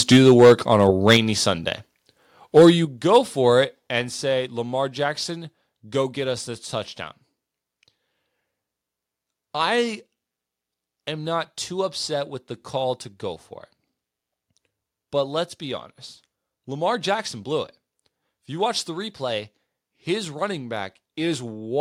do the work on a rainy Sunday. Or you go for it and say, Lamar Jackson, go get us this touchdown. I am not too upset with the call to go for it. But let's be honest Lamar Jackson blew it. If you watch the replay, his running back is wide